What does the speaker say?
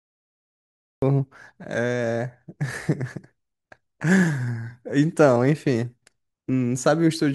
Socorro. É... Então, enfim. Hum, sabe o estúdio